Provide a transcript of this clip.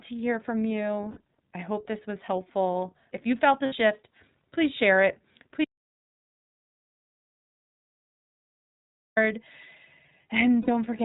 to hear from you. I hope this was helpful. If you felt a shift, please share it. Please forward. And don't forget